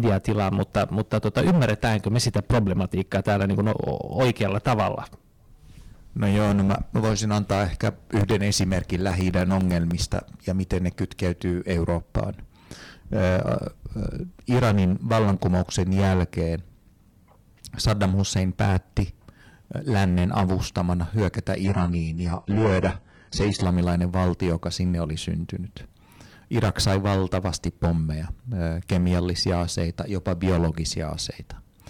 mediatilaan, mutta, mutta tota, ymmärretäänkö me sitä problematiikkaa täällä niin kuin oikealla tavalla? No joo, no mä voisin antaa ehkä yhden esimerkin lähi ongelmista ja miten ne kytkeytyy Eurooppaan. Iranin vallankumouksen jälkeen Saddam Hussein päätti lännen avustamana hyökätä Iraniin ja lyödä se islamilainen valtio, joka sinne oli syntynyt. Irak sai valtavasti pommeja, kemiallisia aseita, jopa biologisia aseita –